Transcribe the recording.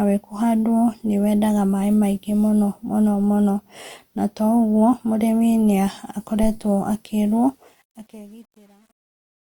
wĩ kũhandwo nĩ wendaga maĩ maingĩ mũno mũno mũno, na to ũguo, mũrĩmi nĩakoretwo akĩrwo akegitĩra agekĩra